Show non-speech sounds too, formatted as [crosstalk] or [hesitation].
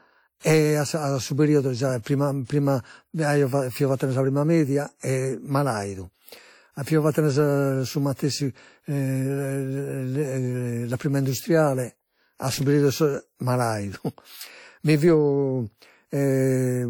e a sa a su periodo de sa prima prima [hesitation] fio fatende sa prima media e, malaidu. Fio fattene su matessi [hesitation] la prima industriale, a sui periodo e su, malaidu. [laughs] Mi fio [hesitation]